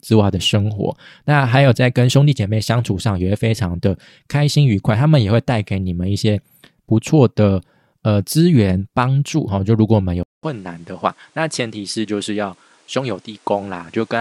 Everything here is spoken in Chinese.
之蛙的生活。那还有在跟兄弟姐妹相处上也会非常的开心愉快，他们也会带给你们一些不错的呃资源帮助哈。就如果我们有困难的话，那前提是就是要。胸有弟恭啦，就跟